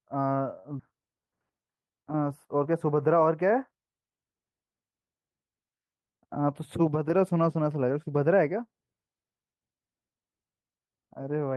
आ, आ, स- और क्या सुभद्रा और क्या है आ, तो सुभद्रा सुना सुना सा लग रहा है सुभद्रा है क्या अरे